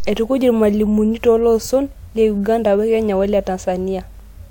Aitukuj Irmalimunu tooloson Le Uganda, Kenya wole Tanzania.